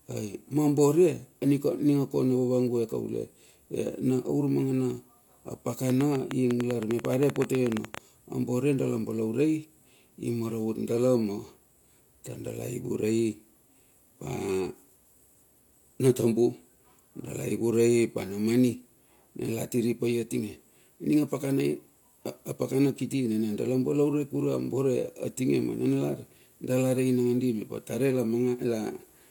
Ai ma bore, aninga kona vavague kaule, na ur mangana pakana ing lar mep are potei ono. A bore dala. balaurei imaravut dala ma tar dala ivurei pa na tambu, dala i vurei pa na mani nana la tiri pai atinge. Ninga pakana kiti na dala balaure kurue ambore atinge ma nanalar, dala rei nangandi mep atare